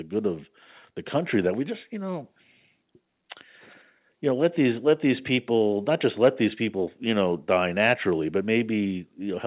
good of the country that we just, you know, you know, let these let these people not just let these people you know die naturally, but maybe you know,